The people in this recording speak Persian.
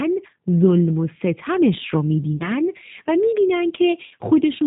ظلم و ستمش رو میبینن و میبینن که خودشون